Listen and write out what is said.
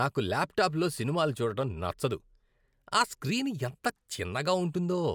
నాకు ల్యాప్టాప్లో సినిమాలు చూడటం నచ్చదు. ఆ స్క్రీన్ ఎంత చిన్నగా ఉంటుందో.